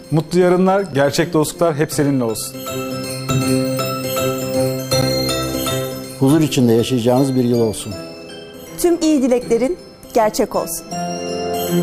Mutlu yarınlar, gerçek dostluklar hep seninle olsun. Huzur içinde yaşayacağınız bir yıl olsun. Tüm iyi dileklerin gerçek olsun.